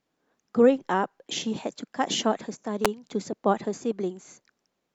Growing Up she had to cut short her studying to support her siblings